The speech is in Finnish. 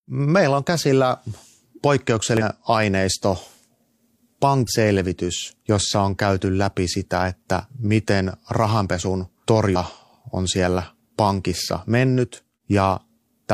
Meillä on käsillä poikkeuksellinen aineisto, pankin selvitys, jossa on käyty läpi sitä, että miten rahanpesun torjunta on siellä pankissa mennyt. Ja tämä